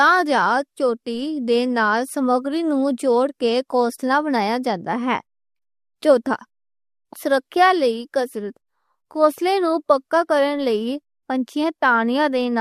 جاں چوٹی دے نال سمگری نوں جوڑ کے کوسلا بنایا جاندا ہے۔ چوتھا، سرکھی لئی: کوسلے نوں پکا کرنے لئی پنچھی تانیاں دے